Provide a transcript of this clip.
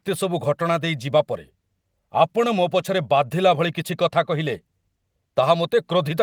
ଏତେ ସବୁ ଘଟଣା ଦେଇ ଯିବା ପରେ, ଆପଣ ମୋ ପଛରେ ବାଧିଲା ଭଳି କିଛି କଥା କହିଲେ, ତାହା ମୋତେ କ୍ରୋଧିତ